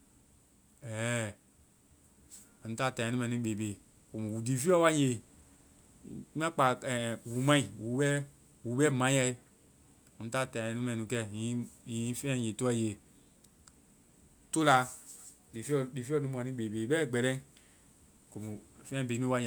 Ɛɛhɛ. Anu ta mɛ taai anui bebe. Komu lifiɔ wae nge, i ma kpa wuu mai. Wuu bɛ-wuu bɛ manyae. Anu ta taai mɛ nu kɛ. Hiŋi feŋ nge tɔɛ nge? Tolaa!. Lifiɔ-lifiɔ mu anui bebe bɛ gbɛlɛŋ. Komu feŋ binunu wae,